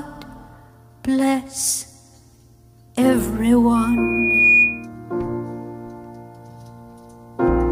bless everyone.